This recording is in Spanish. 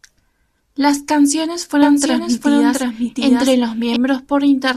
Las canciones fueron transmitidas entre los miembros por